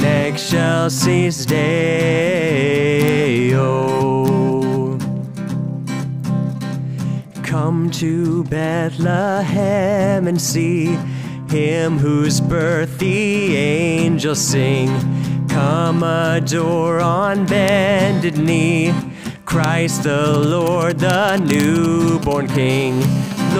excelsis Deo. Oh. Come to Bethlehem and see him whose birth the angels sing Commodore on bended knee. Christ the Lord, the newborn King.